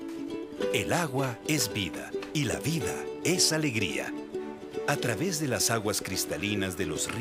El agua es vida y la vida es alegría. A través de las aguas cristalinas de los